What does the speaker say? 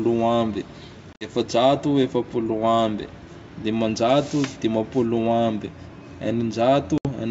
ambe, efajato efapolo ambe, dimanjato dimapolo ambe, eninjato